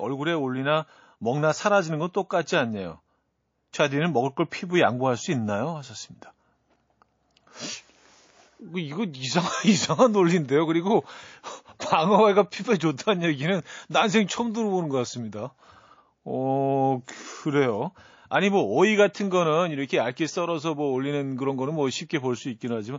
얼굴에 올리나 먹나 사라지는 건 똑같지 않네요. 차디는 먹을 걸 피부에 양보할 수 있나요? 하셨습니다. 뭐 이거 이상한, 이상한 논리인데요. 그리고 방어회가 피부에 좋다는 얘기는 난생 처음 들어보는 것 같습니다. 어, 그래요. 아니 뭐 오이 같은 거는 이렇게 얇게 썰어서 뭐 올리는 그런 거는 뭐 쉽게 볼 수 있긴 하지만